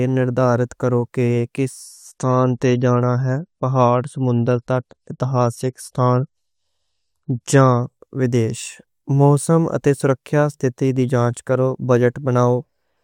نردھارت کرو کہ، کِہ ستھان تے جانا ہے۔ پہاڑ، مندر، اتہاسک ستھان جاں ویدیش، موسم اتے سرکھیا ستر دی جانچ کرو، بجٹ بناؤ۔